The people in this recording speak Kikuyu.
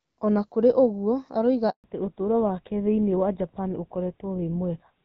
O na kũrĩ ũguo, aroiga atĩ ũtũũro wake thĩinĩ wa Japan ũkoretwo wĩ mwega.